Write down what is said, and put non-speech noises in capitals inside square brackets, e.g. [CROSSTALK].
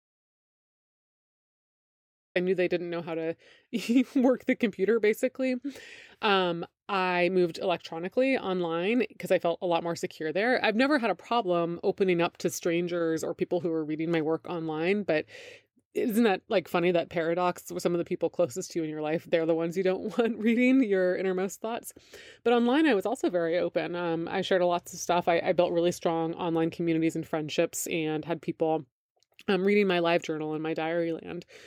I knew they didn't know how to [LAUGHS] work the computer. Basically, um, I moved electronically online because I felt a lot more secure there. I've never had a problem opening up to strangers or people who are reading my work online, but isn't that like funny that paradox with some of the people closest to you in your life they're the ones you don't [LAUGHS] want reading your innermost thoughts but online i was also very open um, i shared lots of stuff I, I, built really strong online communities and friendships and had people um, reading my LiveJournal and my Diaryland